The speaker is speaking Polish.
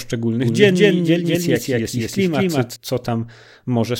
poszczególnych dzielnic, jaki jest ich klimat, co tam może